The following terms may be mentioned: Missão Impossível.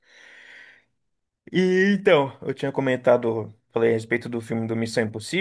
E então, eu tinha comentado, falei a respeito do filme do Missão